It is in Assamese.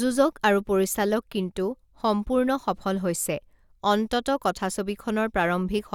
প্ৰযোজক আৰু পৰিচালক কিন্তু সম্পূৰ্ণ সফল হৈছে অন্তত কথাছবিখনৰ প্ৰাৰম্ভিক